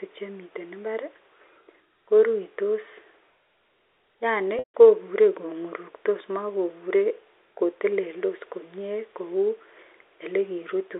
Chemiten imbar koruitos Yani koburen konguruktos makobure ko teleldos komie Kou yelekirutundoi